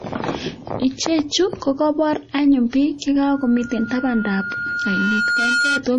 Ichechu anyun kokabar bik chikakomiten taban dab ainet icheket